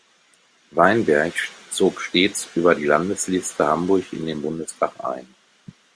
Weinberg zog stets über die Landesliste Hamburg in den Bundestag ein.